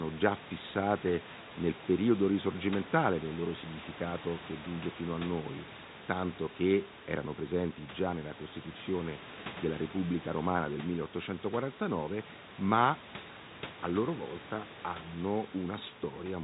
già fissate nel periodo risorgimentale nel loro significato che giunge fino a noi, tanto che erano presenti già nella Costituzione della Repubblica Romana del 1849, ma a loro volta hanno una storia